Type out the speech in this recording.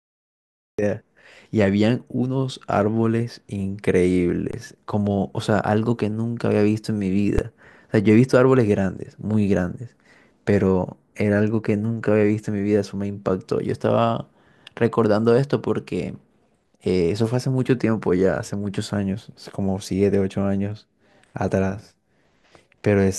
idea. Y habían unos árboles increíbles, como, o sea, algo que nunca había visto en mi vida. O sea, yo he visto árboles grandes, muy grandes, pero era algo que nunca había visto en mi vida, eso me impactó. Yo estaba recordando esto porque eh, eso fue hace mucho tiempo ya, hace muchos años, hace como siete, ocho años atrás. Pero ese